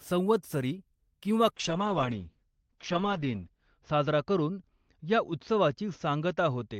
संवत्सरी किंवा क्षमावाणी क्षमा दिन साजरा करून या उत्सवाची सांगता होते.